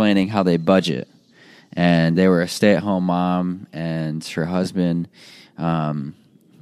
how they budget and they were a stay-at-home mom and her husband um,